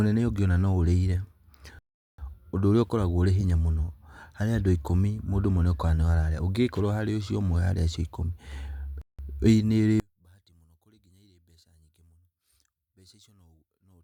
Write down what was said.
mũnene ũngĩona no ũreire, ũndũ ũrĩa ũkoragwo ũrĩ hinya mũno. Harĩ andũ ikũmi, mũndũ ũmwe nĩwe wĩkoraga nĩwe ũrarĩa, ũngĩkora harĩ ũcio ũmwe harĩ acio ikũmi nĩ mbahati muno, kũrĩ nginya irĩ mbeca nyingĩ mũno, mbeca icio no ũteithĩke nacio